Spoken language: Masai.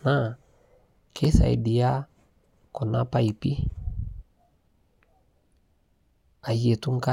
naa keisaidia kuna paipi ayetu